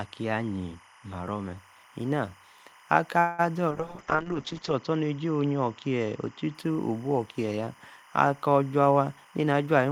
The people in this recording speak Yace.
aki, ayie-maroor-mme, ena aka, zoro, anu, otie-tie, ostornejie, oyior kie, otietie obuor, kie-yaa, akor, ju-awa, ne-ana, aj́ua-oh,